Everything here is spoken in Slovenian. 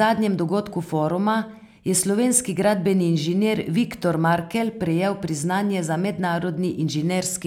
zadnjem dogodku foruma, je slovenski gradbeni inženir Viktor Markelj prejel priznanje za mednarodni inženirski